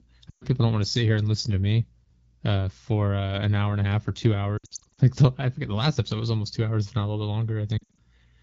people don't want to sit here and listen to me uh, for uh, an hour and a half or two hours. Like the, I forget the last episode was almost two hours, if not a little bit longer, I think.